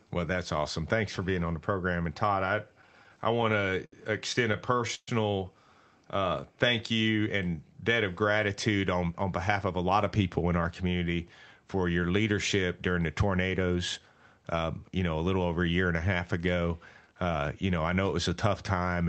Well, that's awesome. Thanks for being on the program, and Todd, I I want to extend a personal uh, thank you and debt of gratitude on on behalf of a lot of people in our community for your leadership during the tornadoes um, you know, a little over a year and a half ago. Uh, you know, I know it was a tough time,